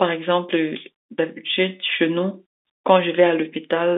par exemple, d'habitude, chez nous, quand je vais à l'hôpital,